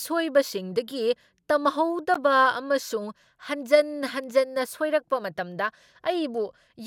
ꯑꯁꯣꯏꯕꯁꯤꯡꯗꯒꯤ ꯇꯝꯍꯧꯗꯕ ꯑꯃꯁꯨꯡ ꯍꯟꯖꯟ ꯍꯟꯖꯟꯅ ꯁꯣꯏꯔꯛꯄ ꯃꯇꯝꯗ ꯑꯩꯕꯨ